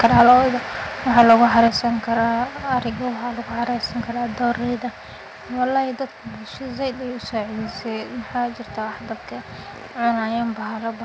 kara Loda waxa lagu xareysan kara Ari, waxa lagu xareysan kara dorayda. Wallahi dadka bulshada zaid ayay usacideyneysa waxa jirta wax dadka cunayan bahala